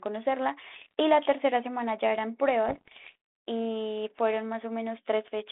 conocerla. Y la tercera semana ya eran pruebas y fueron más o menos tres fechas